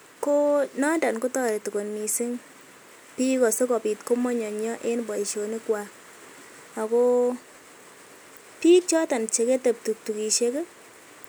ko nondon kotoreti kot mising biik asikobit komonyonyo en boishonikwak ak ko biik choton chekete ptuktukishek